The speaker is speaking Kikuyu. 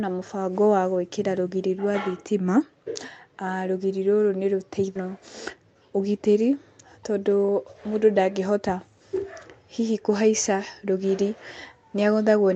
na mũbango wa gũĩkĩra rũgiri rwa thitima. Rũgiri rũrũ nĩ rũteithĩtie ũgitĩri tondũ mũndũ ndangĩhota hihi kũhaica rũgiri, nĩ agũthagwo